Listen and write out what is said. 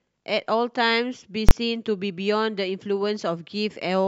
at all times be seen to be beyond the influence of gifts or